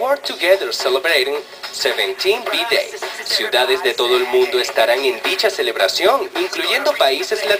Award Together Celebrating 17 B-Day. Ciudades de todo el mundo estarán en dicha celebración, incluyendo países